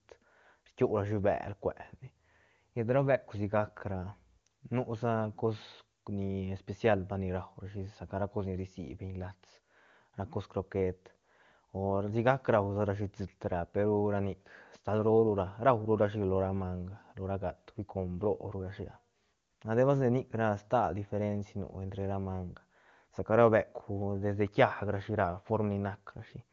rkiu ra shi bel cuene llet ra beuk sigac ra nu sa cos ni especial par ni raurashi sa ca ra cos ni risibeñ lats ra cos croquet o sigac raurashi siit ra peru ra nic stal roo ru ra- ruarurashi lo ra manga lo ra gat hui com bro ru rashi ah ademas de nic ra stal diferenci nu entre ra manga sa ca ra beuk de quiaj rashi ra form ni nac rashi